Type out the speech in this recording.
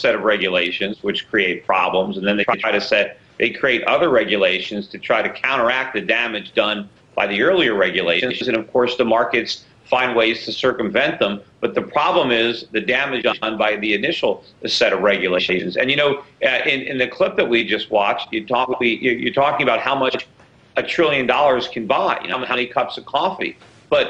set of regulations which create problems, and then they try to set they create other regulations to try to counteract the damage done by the earlier regulations. And of course, the markets find ways to circumvent them. But the problem is the damage done by the initial set of regulations. And you know, uh, in, in the clip that we just watched, you talk, we, you're talking about how much a trillion dollars can buy, you know, how many cups of coffee. But